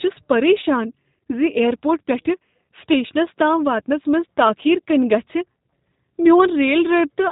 چھس پریشان ز ایر پورٹ پٮ۪ٹھٕ سٹیشنس تام واتنس منٛز تاخیر کنۍ گژھ، میون ریل رٲبطہٕ